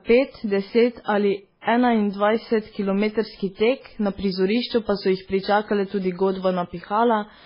pet, deset ali enaindvajset kilometrski tek, na prizorišču pa so jih pričakale tudi godba na pihala,